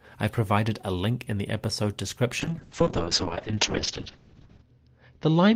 I've provided a link in the episode description for those who are interested. The